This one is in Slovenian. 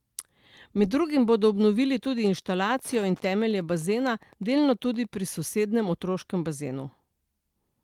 Med drugim bodo obnovili tudi inštalacijo in temelje bazena, delno tudi pri sosednjem otroškem bazenu.